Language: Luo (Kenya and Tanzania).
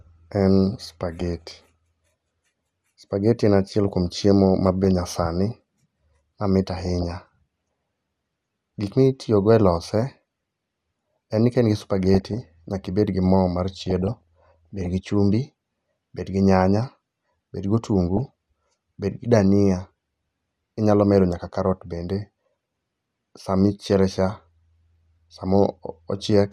en spageti. Spageti en achiel kuon chiemo ma be nyasani mamit ahinya. Gik mitiyogo e lose, en ni ka in gi spageti, nyaka ibed gi mo mar chiedo, bed gi chumbi, bed gi nyanya, bed go otungu, bed gi dania. Inyalo medo nyaka karat bende samichiele cha. Samochiek